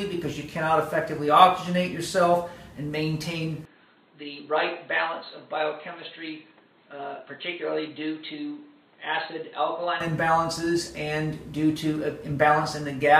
because you cannot effectively oxygenate yourself and maintain the right balance of biochemistry uh, particularly due to acid alkaline imbalances and due to uh, imbalance in the